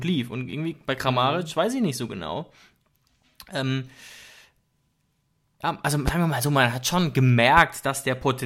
lief. Und irgendwie bei Kramaric mhm. weiß ich nicht so genau. Ähm, ja, also sagen wir mal so, man hat schon gemerkt, dass der